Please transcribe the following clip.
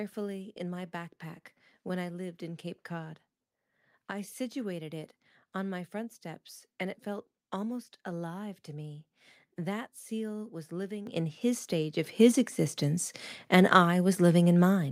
carefully in my backpack when I lived in Cape Cod. I situated it on my front steps and it felt almost alive to me. That seal was living in his stage of his existence and I was living in mine.